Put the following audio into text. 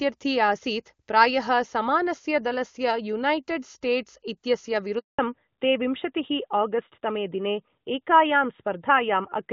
प्रत्यर्थी आसीत् प्रायः समानस्य दलस्य युनैटेड् स्टेट्स् इत्यस्य विरुद्धं ते विंशतिः आगस्ट् तमे दिने एकायां स्पर्धायाम्